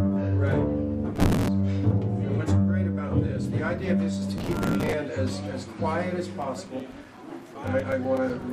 possible. I, I want to